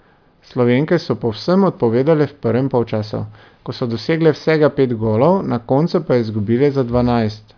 Slovenke so povsem odpovedale v prvem polčasu, ko so dosegle vsega pet golov, na koncu pa izgubile za dvanajst.